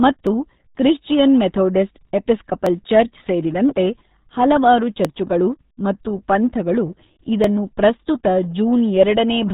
ಮತ್ತು Christian Methodist Episcopal Church ಸೇರಿದಂತೆ ಹಲವಾರು ಚರ್ಚುಗಳು ಮತ್ತು ಪಂಥಗಳು ಇದನ್ನು ಪ್ರಸ್ತುತ ಜೂನ್‌ ಎರಡನೇ